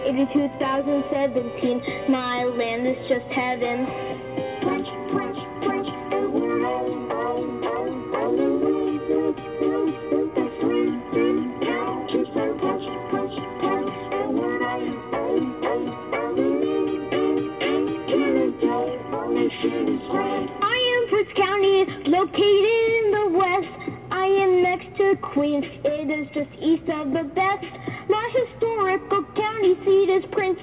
82,017. My land is just heaven. Punch, punch. I am Prince County, located in the west. I am next to Queens, it is just east of the best. My historical county seat is Prince's